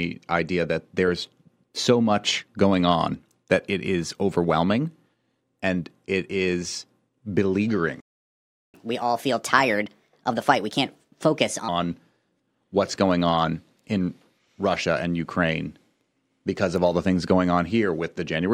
the idea that there's so much going on that it is overwhelming and it is beleaguering. We all feel tired of the fight. We can't focus on what's going on in Russia and Ukraine because of all the things going on here with the January